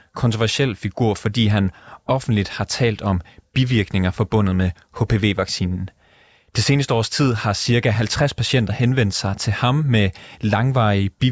kontroversiel figur, fordi han offentligt har talt om bivirkninger forbundet med HPV-vaccinen. Det seneste års tid har ca. 50 patienter henvendt sig til ham med langvarige